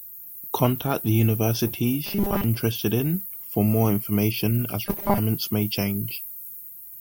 Contact the universities you are interested in for more information as requirements may change.